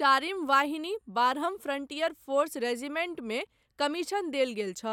चारिम वाहिनी, बारहम फ्रंटियर फोर्स रेजिमेंटमे कमीशन देल गेल